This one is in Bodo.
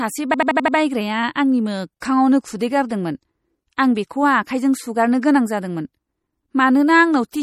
सासे बायग्राया आंनि मोखांआवनो खुदै गारदोंमोन। आं बेखौ आखाइजों सुगारनो गोनां जादोंमोन, मानोना आंनाव